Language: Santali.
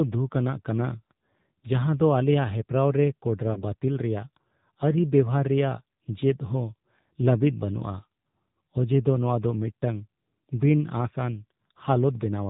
ᱫᱩᱠ ᱟᱱᱟᱜ ᱠᱟᱱᱟ ᱡᱟᱦᱟᱸᱫᱚ ᱟᱞᱮᱭᱟᱜ ᱦᱮᱯᱨᱟᱣ ᱨᱮ ᱠᱚᱰᱨᱟ ᱵᱟᱹᱛᱤᱞ ᱨᱮᱭᱟᱜ ᱟᱹᱨᱤ ᱵᱮᱣᱦᱟᱨ ᱨᱮᱭᱟᱜ ᱡᱮᱫ ᱦᱚᱸ ᱞᱟᱹᱵᱤᱛ ᱵᱟᱱᱩᱜᱼᱟ, ᱚᱡᱮ ᱫᱚ ᱱᱚᱶᱟ ᱫᱚ ᱢᱤᱫᱴᱟᱝ ᱵᱤᱱᱼᱟᱥᱟᱱ ᱦᱟᱞᱚᱛ ᱵᱮᱱᱟᱣ